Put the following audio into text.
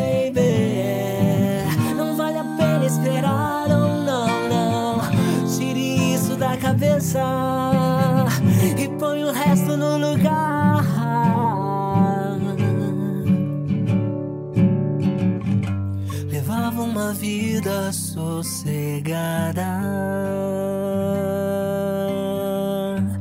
cabeça e põe o resto no lugar. Levava uma vida sossegada.